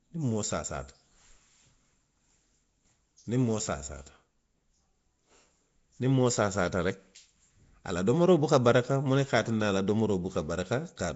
niŋ moo saasaata, niŋ moo saasaata. niŋ moo saata reki, a la domoroo buka baraka, muŋ ne se a tinna a la domoroo buka baraka, kaatu